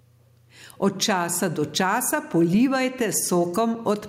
Od časa do časa polivajte s sokom od